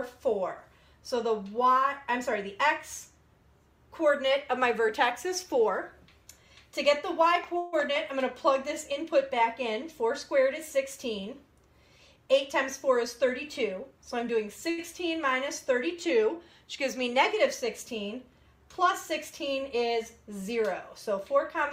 four. So the y, I'm sorry, the x coordinate of my vertex is four. To get the y coordinate, I'm gonna plug this input back in. Four squared is 16. 8 times 4 is 32. So I'm doing 16 minus 32, which gives me negative 16 plus 16 is 0. So 4 comma